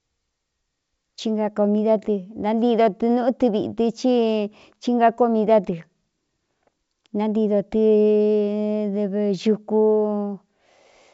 chinga komidá tɨ ntántido tɨ nuꞌú tɨ viꞌtɨ i chinga komidá dɨ nántii do tɨvukuñuku